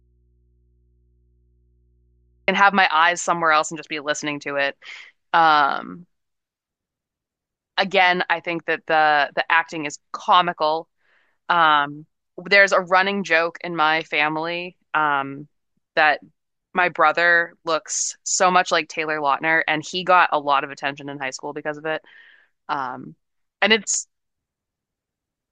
subtitles, can have my eyes somewhere else and just be listening to it. Um, again, I think that the the acting is comical Um, there's a running joke in my family, um, that my brother looks so much like Taylor Lautner, and he got a lot of attention in high school because of it. Um, and it's